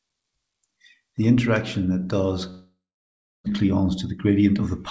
The interaction that does nucleons to the "gradient" of the